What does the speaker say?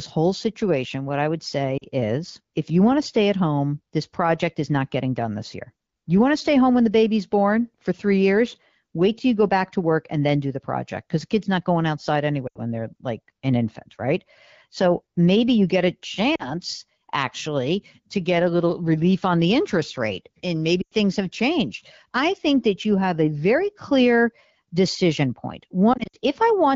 whole situation, what I would say is if you want to stay at home, this project is not getting done this year. You want to stay home when the baby's born for three years? Wait till you go back to work and then do the project because the kid's not going outside anyway when they're like an infant, right? So maybe you get a chance actually to get a little relief on the interest rate and maybe things have changed. I think that you have a very clear decision point. One is if I want